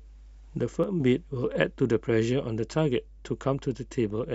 the firm bid will add to the pressure on the target to come to the table and